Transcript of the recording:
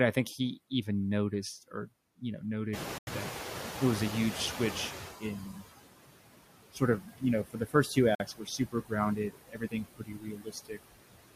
I think he even noticed or, you know, noted that it was a huge switch in sort of, you know, for the first two acts, we're super grounded, everything's pretty realistic